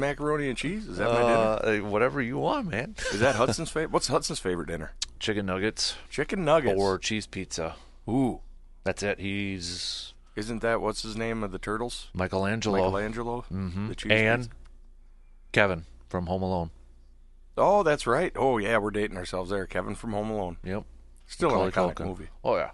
uh, macaroni and cheese? Is that my dinner? Uh, whatever you want, man. Is that Hudson's favorite? What's Hudson's favorite dinner? Chicken nuggets Chicken nuggets. or cheese pizza. Ooh, That's it. He's isn't that what's his name of the turtles? Michelangelo, Michelangelo. Mm-hmm. The cheese and pizza? Kevin from Home Alone. oh, that's right. Oh yeah, we're dating ourselves there. Kevin from Home Alone. Yep. Still an iconic Culkin. movie. Oh yeah.